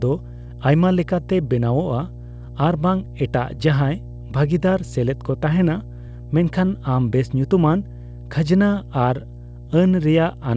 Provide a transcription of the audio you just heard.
ᱟᱭᱢᱟ ᱞᱮᱠᱟᱛᱮ ᱵᱮᱱᱟᱣᱚᱜᱼᱟ ᱟᱨᱵᱟᱝ ᱮᱴᱟᱜ ᱡᱟᱦᱟᱸᱭ ᱵᱷᱟᱹᱜᱤᱫᱟᱨ ᱥᱮᱞᱮᱫ ᱠᱚ ᱛᱟᱦᱮᱸᱱᱟ, ᱢᱮᱱᱠᱷᱟᱱ ᱟᱢ ᱵᱮᱥ ᱧᱩᱛᱩᱢᱟᱱ ᱠᱷᱟᱡᱽᱱᱟ ᱟᱨ ᱟᱹᱱ ᱨᱮᱭᱟᱜ